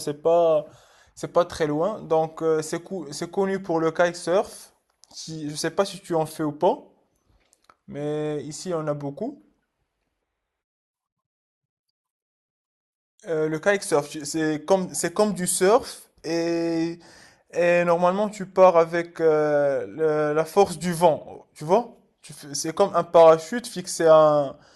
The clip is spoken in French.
C'est pas, c'est pas très loin. Donc, euh, c'est cou- c'est connu pour le kitesurf. Qui, je sais pas si tu en fais ou pas, mais ici, on a beaucoup. Euh, le kitesurf, tu- c'est comme, c'est comme du surf et Et normalement, tu pars avec euh, le- la force du vent, tu vois? Tu fais- C'est comme un parachute fixé à, un-